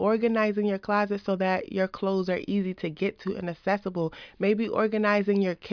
organizing your closet so that your clothes are easy to get to and accessible. Maybe organizing your